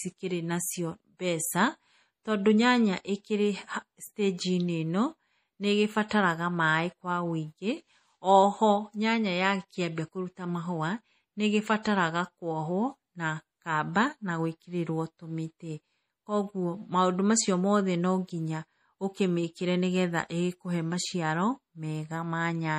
nĩcikĩrĩ nacio mbeca, tondũ nyanya ĩkĩrĩ citĩnji ĩno nĩbataraga maĩ kwa wũingĩ. O ho nyanya yakĩambia kũruta mahũa nĩgĩbataraga kwoho na kamba na gwĩkĩrĩrwo tũmĩtĩ, koguo maũndũ macio mothe nonginya ũkĩmĩkĩre, nĩgetha ĩkũhe maciaro mega ma